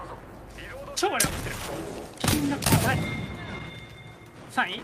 超割れまくってる金高い3位